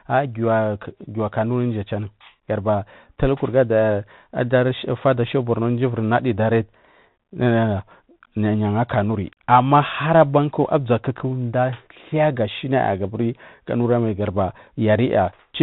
aguwa kanuri mji a chu anun gadubai mtukurgu adadayar ar fadari shehu borno mu vir mdu mji andari direct naya anga kanuri amma hanbanku azakuku da shinaya ga shaga kanuri mal yariya